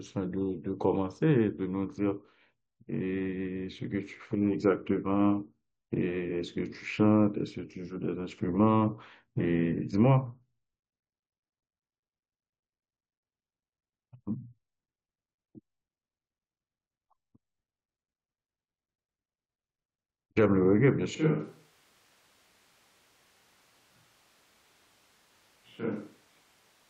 soin de, de commencer et de nous dire et ce que tu fais exactement, et est-ce que tu chantes, est-ce que tu joues des instruments, et dis-moi. J'aime le reggae, bien sûr. Bien sûr.